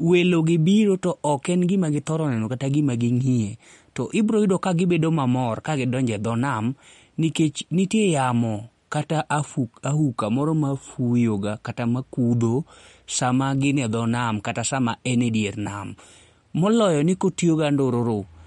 Welogi biro to ok en gima githoro neno kata gima ging'iye to ibiro yudo ka gibedo mamor ka gidonjo edho nam nikech nitie yamo kata auka moro mafuyoga kata makudho sama gin e dho nam kata sma a en edier nam. Moloyo ni ka otiyo gi andururu